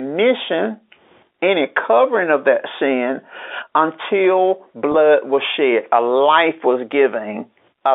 remission, any covering of that sin until blood was shed, a life was given, a